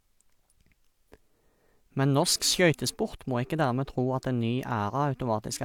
Men norsk skøytesport må ikke dermed tro at en ny æra automatisk